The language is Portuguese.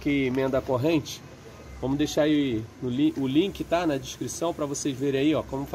que emenda a corrente, vamos deixar aí li o link, tá? Na descrição para vocês verem aí, ó, como